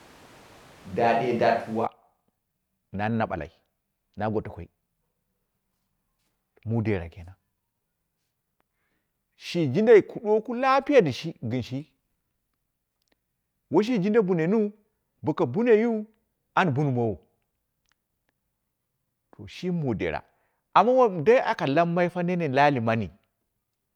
da ɗee da tuwa nani na balai na gotokoi, ma dera kemare shi jindai ka duwoku lapiya gɨnshi, washi jinda bunen wu bo ka buneyin an bunmowou to shi me dera amma dai won aka lammai fu nene la ali mani.